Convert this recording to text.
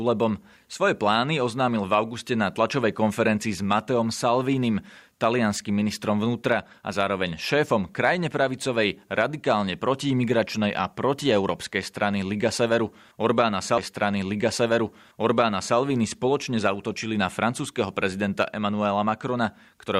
Dulebom. Svoje plány oznámil v auguste na tlačovej konferencii s Mateom Salvínim, talianským ministrom vnútra a zároveň šéfom krajine pravicovej, radikálne protiimigračnej a protieurópskej strany Liga Severu. Orbán a Salvini spoločne zautočili na francúzskeho prezidenta Emmanuela Macrona, ktorého